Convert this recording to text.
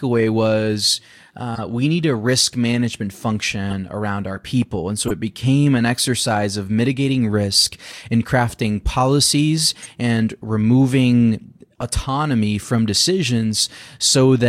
takeaway was uh, we need a risk management function around our people. And so it became an exercise of mitigating risk and crafting policies and removing autonomy from decisions so